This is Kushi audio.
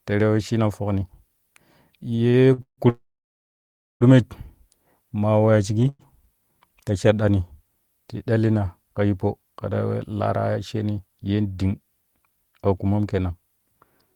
tere wesshina fokni yee kurmech maa weya shigi ta shaɗɗani ti ɗellino ka yippo ke ta we laa ta aa sheni yen ɗing akumom kenang